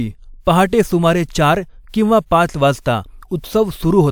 पहाटे सुमारे चार किंवा पाच वाजता उत्सव सुरू